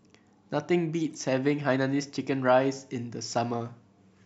nothing beats having Hainanese Chicken Rice in the summer